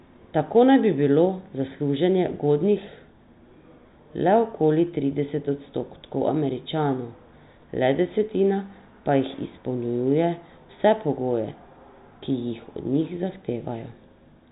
Tako naj bi bilo za služenje godnih le okoli trideset odstotkov Američanov, le desetina pa jih izpolnjuje vse pogoje, ki jih od njih zahtevajo.